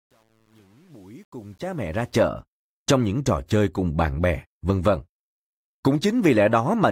trong những buổi cùng cha mẹ ra chợ, trong những trò chơi cùng bạn bè, vân vân. Cũng chính vì lẽ đó mà